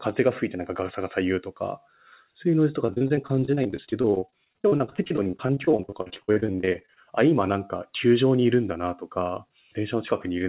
風が吹いてなんかガサガサ言うとか、そういうノイズとか全然感じないんですけど、でもなんか適度に環境音とか聞こえるんで、あ、今なんか球場にいるんだなとか、電車の近くにいる